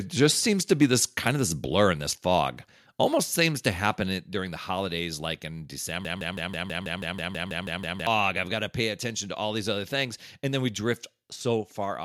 just seems to be this kind of this blur and this fog. Almost seems to happen during the holidays, like in December fog. I've got to pay attention to all these other things, and then we drift so far